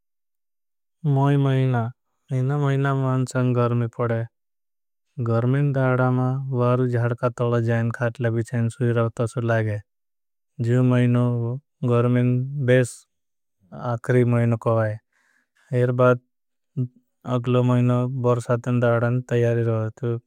मई महिना इन महिना मांचन गर्मी पड़े। दाड़ा मा वारु जाड़का तोला जाएन खाटले। बिचाएन सुई रहता सु लागे जे महिना वो। गर्मीन बेस आखरी महिना कोई बाद अगलो। महिना बरसातन दाड़ान तयारी रहा है